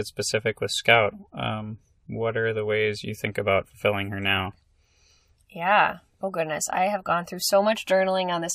specific with Scout. Um, what are the ways you think about fulfilling her now? Yeah. Oh, goodness. I have gone through so much journaling on this